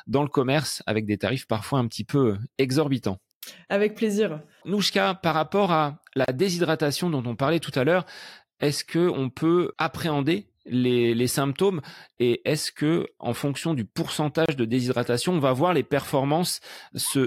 dans le commerce avec des tarifs parfois un petit peu exorbitants. Avec plaisir. Nouchka, par rapport à la déshydratation dont on parlait tout à l'heure, est-ce que on peut appréhender les, symptômes et est-ce que en fonction du pourcentage de déshydratation, on va voir les performances se,